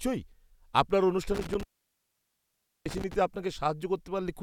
নিশ্চয়ই! আপনার অনুষ্ঠানের আপনাকে সাহায্য করতে পারলে